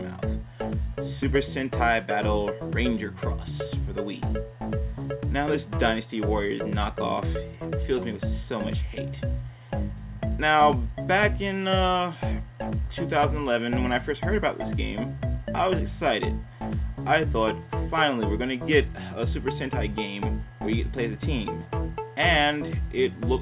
mouth. Super Sentai Battle Ranger Cross for the Wii. Now this Dynasty Warriors knockoff fills me with so much hate. Now, back in uh, 2011, when I first heard about this game, I was excited. I thought, finally, we're going to get a Super Sentai game where you get to play as a team. And it looked